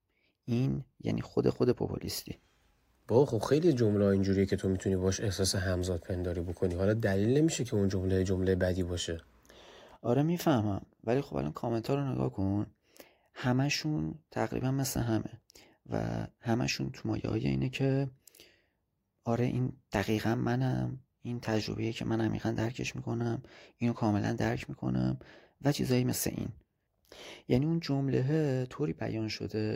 این یعنی خود خود پوپولیستی با خب خیلی جمله اینجوریه که تو میتونی باش احساس همزاد پنداری بکنی حالا دلیل نمیشه که اون جمله جمله بدی باشه آره میفهمم ولی خب الان کامنت ها رو نگاه کن همشون تقریبا مثل همه و همشون تو مایه اینه که آره این دقیقا منم این تجربه که من عمیقا درکش میکنم اینو کاملا درک میکنم و چیزایی مثل این یعنی اون جمله طوری بیان شده